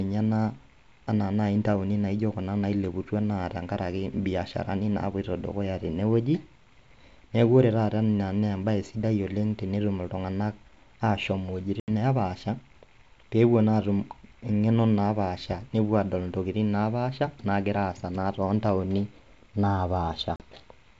ninye ena anaa nai intauni naijo kuna naileputua naa tengarake imbiasharani naapuoito dukuya tenewueji. Neaku ore tata ena neembaye sidai oleng' tenetum iltung'anak ashom iwuejitin neepaasha peepuo naatum eng'eno naapaasha nepuo adol intokitin napaasha naagiraasa naa tontauni napaasha.